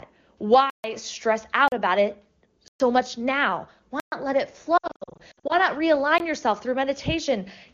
why stress out about it so much now? Why not let it flow? Why not realign yourself through meditation?